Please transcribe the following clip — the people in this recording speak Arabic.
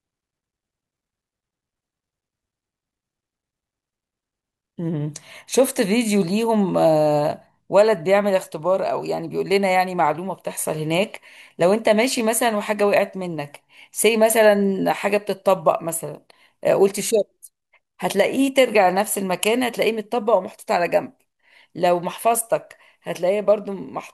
مم. شفت فيديو ليهم آه، ولد بيعمل اختبار او يعني بيقول لنا يعني معلومة بتحصل هناك لو انت ماشي مثلا وحاجة وقعت منك سي مثلا حاجة بتتطبق مثلا آه، قلت شو هتلاقيه ترجع لنفس المكان هتلاقيه متطبق ومحطوط على جنب لو محفظتك هتلاقيها برضو محطوطة